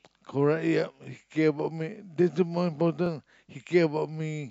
correct ya he care about me that's the more important he care about me